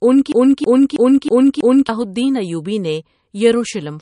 صلاح الدین ایوبی نے یروشلم